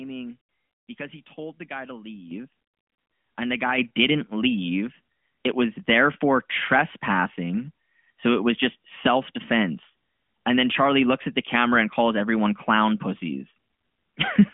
claiming because he told the guy to leave, and the guy didn't leave. It was therefore trespassing, so it was just self defense. And then Charlie looks at the camera and calls everyone clown pussies. hmm.